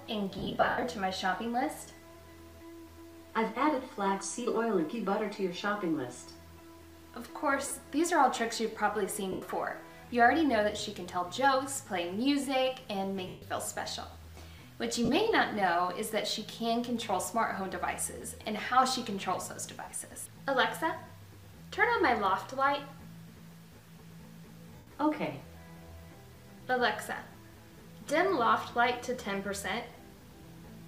and ghee butter to my shopping list. I've added flaxseed oil and ghee butter to your shopping list. Of course, these are all tricks you've probably seen before. You already know that she can tell jokes, play music, and make feel special. What you may not know is that she can control smart home devices and how she controls those devices. Alexa, turn on my loft light. Okay. Alexa, dim loft light to 10%.